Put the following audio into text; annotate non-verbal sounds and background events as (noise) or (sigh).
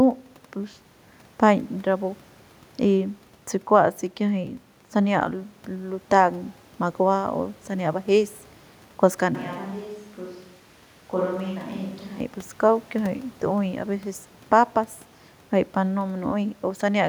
pus paiñ rapu y se kua se kiajay sania lutang (noise) makua o sania bajes kua skan'ia bajes pus kua lumey na'ey pus kiajay kauk kiajay tu'uey abecés papas jay ma no munu'uey o sani